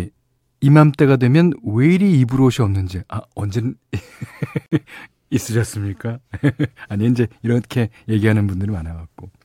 이맘때가 되면 왜 이리 입을 옷이 없는지 아 언제는 있으셨습니까? 아니 이제 이렇게 얘기하는 분들이 많아갖고